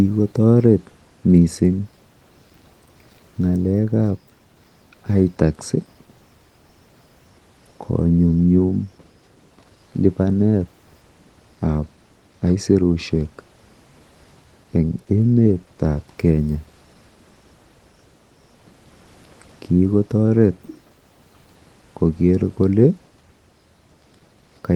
Kigotoret mising ng'alekab itax konyumnyum lipanetab aisurushek en emet ab Kenya. Kigotoret koger kole